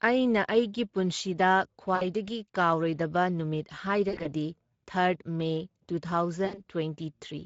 ꯑꯩꯅ ꯑꯩꯒꯤ ꯄꯨꯟꯁꯤꯗ ꯈ꯭ꯋꯥꯏꯗꯒꯤ ꯀꯥꯎꯔꯣꯏꯗꯕ ꯅꯨꯃꯤꯠ ꯍꯥꯏꯔꯒꯗꯤ ꯊꯔꯗ May two thousand twenty three.